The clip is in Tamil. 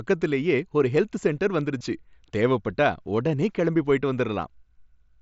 பக்கத்துலயே ஒரு ஹெல்த் சென்டர் வந்துருச்சு, தேவப்பட்டா உடனே கிளம்பி போயிட்டு வந்துரலாம்.